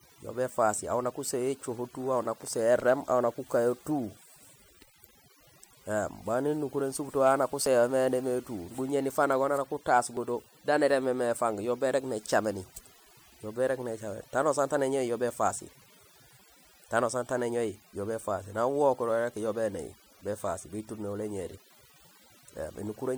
yo béfasi, aw nak uséén yo écoho tout, aw nak uséén yo éréém, aw nak ukanyo tout, éém baan énukuréén surtout aw haan nak usinyo mé indé mé tout, guñéni fanago nak utaas go do dana érémé fang, yo bérég nécaméni, yo bérég nécaméni, tanusaan taan éñoyi yo béfasi, tanusaan taan éñowi yo béfasi, nang uwook yo rék yo néhi, béfasi, bé turunéhul éñéri. Ēém énukuréén